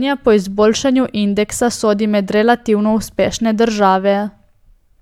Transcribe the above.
po izboljšanju indeksa sodi med relativno uspešne države.